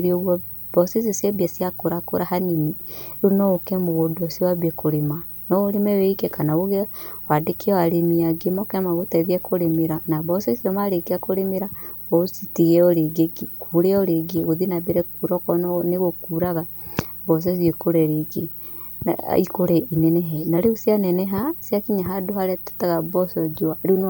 ũguo, mboco icio ciambia gũkũrakũra hanini, rĩu no ũke mũgũndainĩ ũcio wambie kũrĩma. No ũrĩme wĩ ike kana uge wandĩke arĩmi angĩ moke magũteithie kũrĩmĩra. Na mboco icio marĩkia kũrĩmĩra, ũcitige o rĩngĩ cikore o rĩngĩ, gũthiĩ na mbere kuura okorwo nĩ gũkuuraga mboco icio ikũre rĩngĩ. Na ikũre inenehe. Na rĩu cianeneha, ciakinya handũ harĩa twitaga mboco njũa, rĩu nĩ